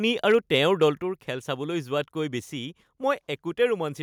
আৰু তেওঁৰ দলটোৰ খেল চাবলৈ যোৱাতকৈ বেছি মই একোতে ৰোমাঞ্চিত